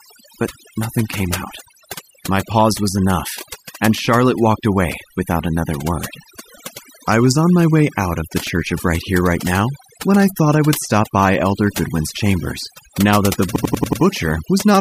but nothing came out. My pause was enough, and Charlotte walked away without another word. I was on my way out of the Church of Right Here Right Now when I thought I would stop by Elder Goodwin's chambers, now that the butcher was not